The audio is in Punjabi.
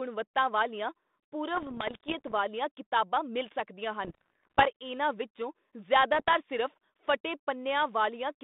ਗੁਣਵੱਤਾ ਵਾਲੀਆਂ ਪੂਰਵ ਮਲਕੀਅਤ ਵਾਲੀਆਂ ਕਿਤਾਬਾਂ ਮਿਲ ਸਕਦੀਆਂ ਹਨ ਪਰ ਇਹਨਾਂ ਵਿੱਚੋਂ ਜ਼ਿਆਦਾਤਰ ਸਿਰਫ਼ ਫੱਟੇ ਪੰਨਿਆਂ ਵਾਲੀਆਂ